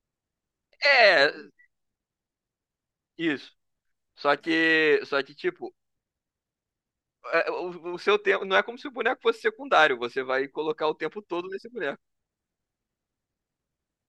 É, isso. Só que, só que tipo, é, o, o seu tempo não é como se o boneco fosse secundário, você vai colocar o tempo todo nesse boneco.